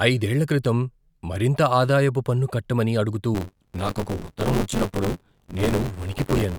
ఐదేళ్ల క్రితం మరింత ఆదాయపు పన్ను కట్టమని అడుగుతూ నాకొక ఉత్తరం వచ్చినప్పుడు నేను వణికిపోయాను.